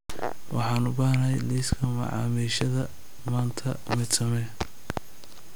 Waxaan u baahanahay liiska macaamiishayda maanta mid samee